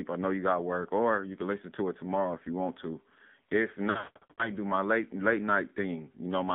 I know you got work, or you can listen to it tomorrow if you want to. If not, I might do my late late night thing. You know, my